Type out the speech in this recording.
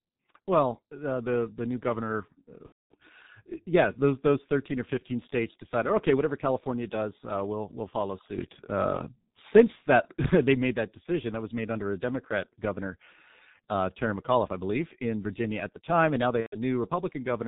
Well, uh, the the new governor, well, uh, yeah, those those thirteen or fifteen states decided, okay, whatever California does, uh, we'll we'll follow suit. Uh, since that they made that decision, that was made under a Democrat governor, uh, Terry McAuliffe, I believe, in Virginia at the time, and now they new Republican governor